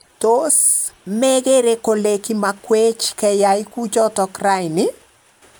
Tos me gere kole kimakwech keyai kuchot raini?